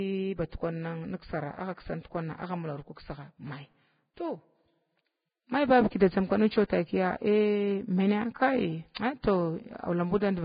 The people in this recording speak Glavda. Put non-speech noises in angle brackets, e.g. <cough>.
badkah <unintelligible> muda aga mularu kiksaga my, to my vavaka da dzamkw nudi maitakiya maina